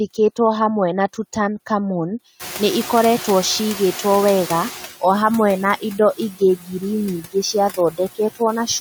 ciathikĩtwo hamwe na Tutankhamun nĩ ikoretwo cigĩtwo wega, o hamwe na indo ingĩ ngiri nyingĩ ciathondeketwo na